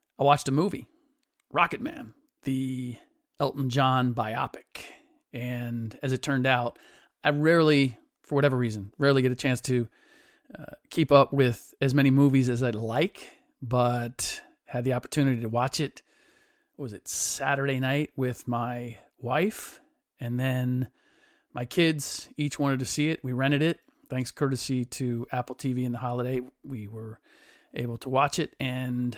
I watched a movie, Rocketman, the Elton John biopic. And as it turned out, I rarely, for whatever reason, rarely get a chance to uh, keep up with as many movies as I'd like, but had the opportunity to watch it. Was it Saturday night with my wife? And then my kids each wanted to see it. We rented it. Thanks courtesy to Apple TV and the holiday, we were able to watch it and